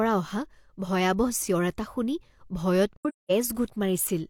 পৰা অহা ভয়াৱহ চিঞৰ এটা শুনি ভয়ত মোৰ তেজ গোট মাৰিছিল।